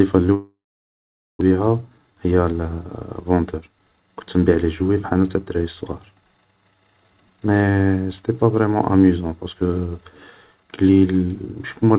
الوضيفة اللولة فيها هي فوندور, كنت نبيع لي جوي في حانوت تاع دراري صغار, مي سيتي با فريمون اميزون, بارسكو كلي ماشي كيما